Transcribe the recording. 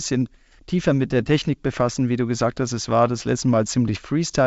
bisschen tiefer mit der Technik befassen, wie du gesagt hast. Es war das letzte Mal ziemlich Freestyle, überhaupt mal ein Gefühl dafür zu bekommen.